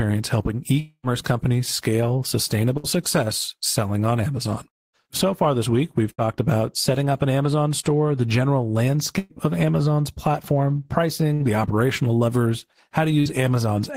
experience helping e commerce companies scale sustainable success selling on Amazon. So far this week, we've talked about setting up an Amazon store, the general landscape of Amazon's platform, pricing, the operational levers, how to use Amazon's